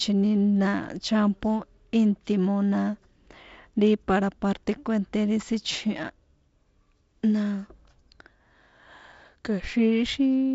na champo intimo na ri para parte kuènté ri sichjin a na kja̱xin ixi